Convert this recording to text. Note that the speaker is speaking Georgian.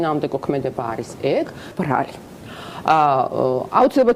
მართაწინააღმდეგე კომედება არის ეგ ბრალი. აა აუცილებლად